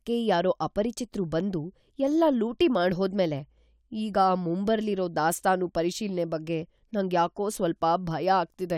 ಯಾರೋ ಅಪರಿಚಿತ್ರು ಬಂದು ಎಲ್ಲ ಲೂಟಿ ಮಾಡ್ಹೋದ್ಮೇಲೆ ಈಗ‌ ಮುಂಬರ್ಲಿರೋ ದಾಸ್ತಾನು ಪರಿಶೀಲ್ನೆ ಬಗ್ಗೆ ನಂಗ್ಯಾಕೋ ಸ್ವಲ್ಪ ಭಯ ಆಗ್ತಿದೆ.